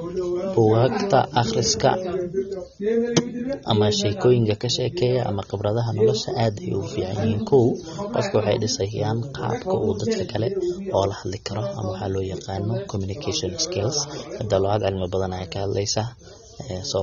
buggata aqriska ama shekoyinka kashekeya ama qibradaha nolasha aad ay ogu fican yihin, kow qofka waxay dhisayan qabka uu dadka kale ola hadli karo waxay loo yaqan communication skills dabacad cilmi badan aya kahadleysa,